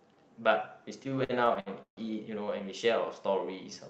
but we still went out and eat you know and we share our stories is